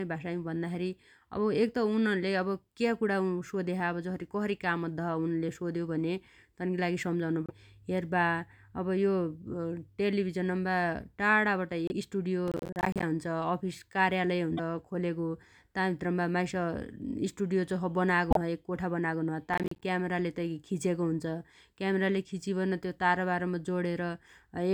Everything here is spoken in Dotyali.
भाषामी भन्नाखेरी अब एग त उनीहरुले अब क्या कुणा सोध्या छ जसरी कसरी काम अद्दोछ उन्ले सोध्यो भने तन्गी लागि सम्जाउनु । हेर बा अब यो टेलिभिजनम्बा टाणा बाटहै स्टुडियो राख्या हुन्छ अफिस एग कार्यालय हुन्छ खोलेगो । ताभित्रम्बा माइस स्टुडियो जस बनागो हुन्छ एग कोठा बनागो हुनोछ तामी क्यामराले तैगी खिचेगो हुन्छ । क्यामराले खिचीबन त्यो तारबारम्बो जोडेर